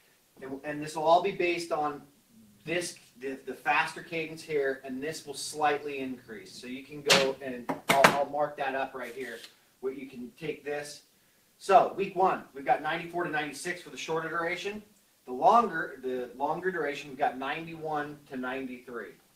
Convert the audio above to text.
And, and, this will all be based on this, the, the, faster cadence here, and this will slightly increase. So you can go and I'll, I'll mark that up right here. Where you can take this. So week one, we've got 94 to 96 for the shorter duration. The longer, the longer duration, we've got 91 to 93.